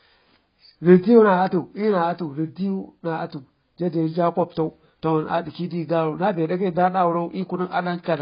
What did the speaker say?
nentu na i'yu na atu jadenja kwabtau tawan adiƙədi tawan a dikədi garun nabe dakai da dauro kunuk aɗan